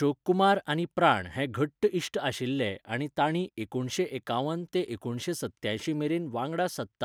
अशोक कुमार आनी प्राण हे घट्ट इश्ट आशिल्ले आनी तांणी एकुणशे एकावन ते एकुणशे सत्यांयशी मेरेन वांगडा सत्तावीस